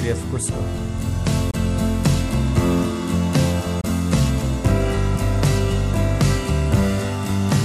of Cusco.